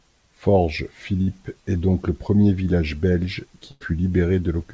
Forge-Philippe est donc le premier village belge qui fut libéré de